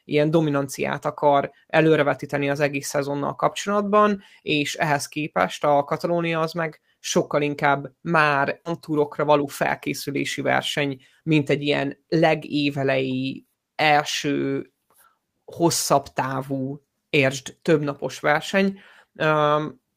ilyen dominanciát akar előrevetíteni az egész szezonnal kapcsolatban, és ehhez képest a Katalónia az meg sokkal inkább már Grand Tourokra való felkészülési verseny, mint egy ilyen legévelei első hosszabb távú, értsd, többnapos verseny.